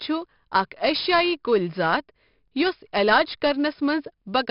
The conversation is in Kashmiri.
چھُ اَکھ ایشیٲیی کُلۍ زاتھ یۄس یَلاج کرنس مَنٛز بکار